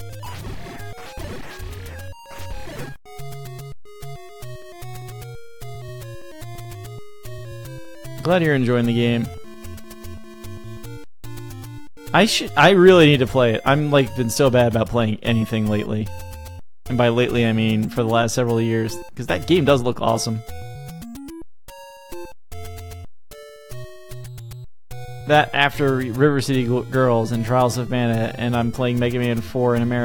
Glad you're enjoying the game. I should. I really need to play it. I'm like been so bad about playing anything lately, and by lately I mean for the last several years, because that game does look awesome. That after River City Girls and Trials of Mana, and I'm playing Mega Man 4 in a